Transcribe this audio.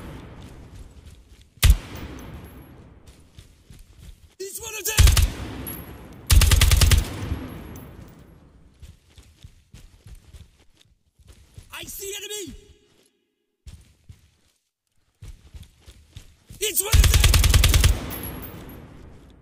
It's worth it!